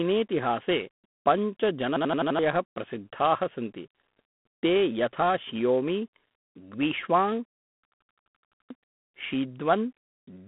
चीनेतिहासे पञ्च जनजातयः प्रसिद्धाः सन्ति, ते यथा शियौमि, ग्वीश्वाङ्ग्, शीद्वन्,